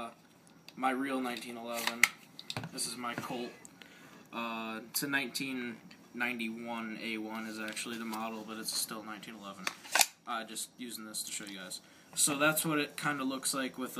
my real 1911. This is my Colt. Uh, it's a 1991 A1 is actually the model, but it's still 1911. I uh, just using this to show you guys. So that's what it kind of looks like with